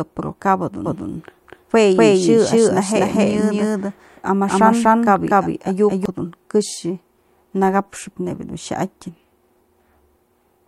pero baë dun, jue yë xyë a'ax neje'e my¨]ede amaxa'an kap yë ayu'uk dun këxë nakapxëp neyb dun xa'atyën.